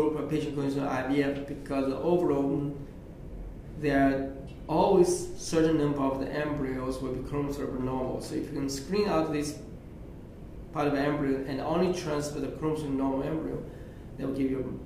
group of patient going IVF because overall there are always certain number of the embryos will be chromosome normal. So if you can screen out this part of embryo and only transfer the chromosome normal embryo, that will give you